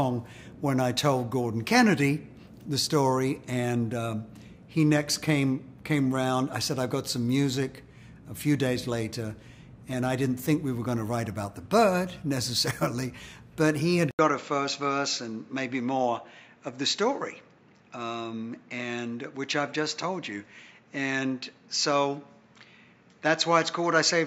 when I told Gordon Kennedy the story? And um, he next came, came round. I said, I've got some music a few days later. And I didn't think we were going to write about the bird necessarily, but he had got a first verse and maybe more of the story, um, and which I've just told you. And so that's why it's called I Saved